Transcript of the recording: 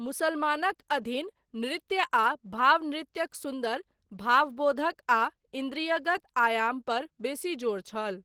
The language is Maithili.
मुसलमानक अधीन नृत्य आ भाव नृत्यक सुन्दर, भावबोधक आ इन्द्रियगत आयाम, पर बेसी जोर छल।